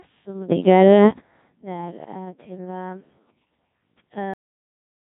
som ligger nær til